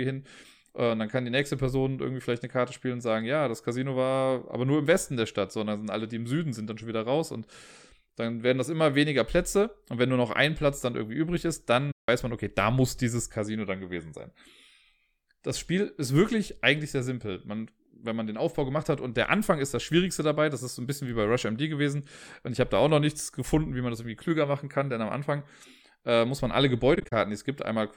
hin. Äh, und dann kann die nächste Person irgendwie vielleicht eine Karte spielen und sagen, ja, das Casino war aber nur im Westen der Stadt, sondern sind alle, die im Süden sind, dann schon wieder raus. Und dann werden das immer weniger Plätze. Und wenn nur noch ein Platz dann irgendwie übrig ist, dann weiß man, okay, da muss dieses Casino dann gewesen sein. Das Spiel ist wirklich eigentlich sehr simpel. Man, wenn man den Aufbau gemacht hat und der Anfang ist das Schwierigste dabei, das ist so ein bisschen wie bei Rush MD gewesen. Und ich habe da auch noch nichts gefunden, wie man das irgendwie klüger machen kann, denn am Anfang äh, muss man alle Gebäudekarten, die es gibt, einmal